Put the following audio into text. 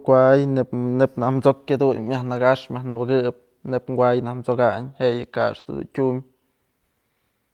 kuay neyb naj t'sok jadun myaj nakax myaj nëbëkëp neyb kuay naj t'sokañ je'e yë kaxtë dun tyum.